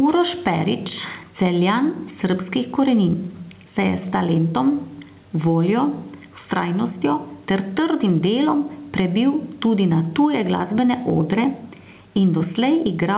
Uroš Perić, Celjan srbskih korenin, se je s talentom, voljo, vztrajnostjo ter trdim delom prebil tudi na tuje glasbene odre in doslej igral